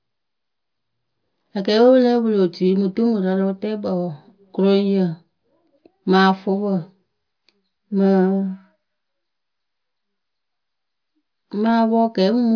̀Akɛɛpǝ we pɨ lǝ́ǝ pɨlɨ otuyǝ mɨ dumurǝ rɨ wɨtɛɛkpǝ wǝǝ kuroŋyǝ, mɨ afʊpǝ mɨ, mɨ apɔɔkɛɛmumuŋpǝ